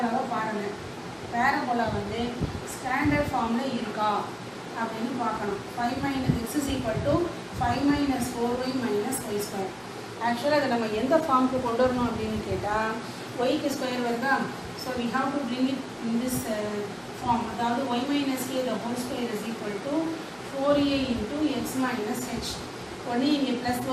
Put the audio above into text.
பாருங்கள் பேராபோலா வந்து ஸ்டாண்டர்ட் ஃபார்மில் இருக்கா அப்படின்னு பார்க்கணும் five minus x is equal to five minus four y minus y square ஆக்சுவலாக அதை நம்ம எந்த ஃபார்முக்கு கொண்டு வரணும் அப்படின்னு கேட்டால் ஒய்க்கு ஸ்கொயர் வருதா so we have to bring it in this form அதாவது y minus k the whole square is equal to four a into x minus h ஒன்று இங்கே ப்ளஸ்